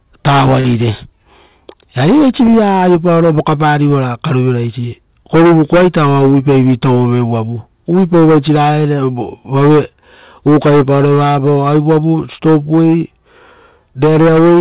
tauaire eari evaisiviraga aiopaoro vokaparivora karuveraisi. Goruvukuaita oaa uvuipa raa vii tovove uvavu uvuipai vaisi ragaiare aue ukaioparo evoa avapau, uvavu sitopu uei. Rereuei